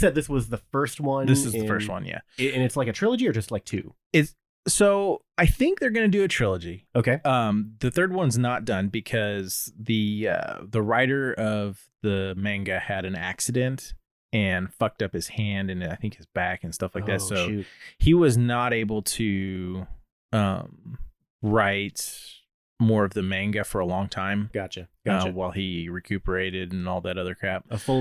said this was the first one. This is in, the first one, yeah. And it's like a trilogy or just like two? Is so I think they're gonna do a trilogy. Okay. Um, the third one's not done because the uh, the writer of the manga had an accident and fucked up his hand and I think his back and stuff like oh, that. So shoot. he was not able to um write more of the manga for a long time. Gotcha. Uh, gotcha. Uh, while he recuperated and all that other crap. A Full